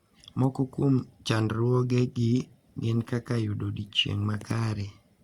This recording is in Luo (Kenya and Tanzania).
Moko kuom chandruoge gi gin kaka yudo odiechieng` makare.